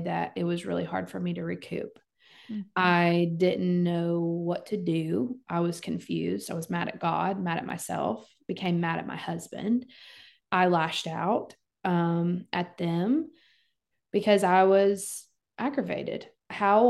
that it was really hard for me to recoup. Mm-hmm. I didn't know what to do. I was confused. I was mad at God, mad at myself, became mad at my husband. I lashed out um, at them because I was aggravated. How